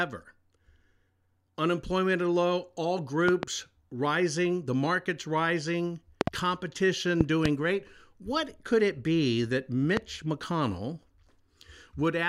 ever unemployment at low, all groups rising, the markets rising, competition doing great. What could it be that Mitch McConnell would